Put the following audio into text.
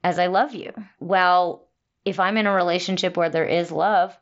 as I love you. Well, if I'm in a relationship where there is love,